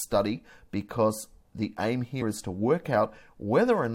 study because the aim here is to work out whether or